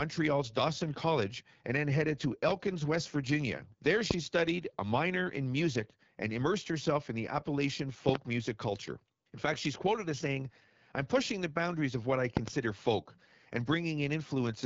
Montreal's Dawson College and then headed to Elkins, West Virginia. There, she studied a minor in music and immersed herself in the Appalachian folk music culture. In fact, she's quoted as saying, I'm pushing the boundaries of what I consider folk and bringing in influences